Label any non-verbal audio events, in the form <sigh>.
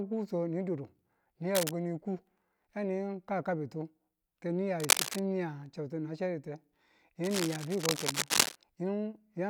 kuso ni̱ddu niya wukane ku yani ka kabitu keni niya chabtu na chaditu yinu na̱ya fiko <unintelligible> yinu ni ya